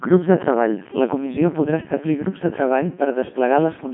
Grups de treball: la Comissió podrà establir grups de treball per a desplegar les